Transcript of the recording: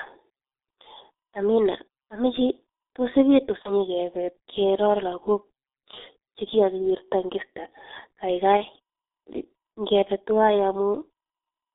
Amina tos ipitu sinyokebe ibkeroo lagok chekikakiwirta ing eastern kaikai ngepe tuwaii amuu